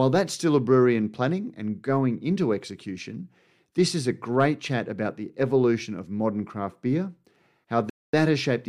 that's still a brewery in planning and going into execution, this is a great chat about the evolution of modern craft beer, how that has shaped